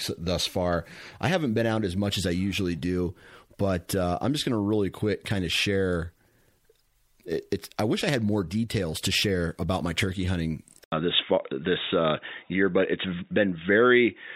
thus far. I haven't been out as much as I usually do, but uh, I'm just going to really quick kind of share. It, it's, I wish I had more details to share about my turkey hunting uh, this far, this uh, year, but it's been very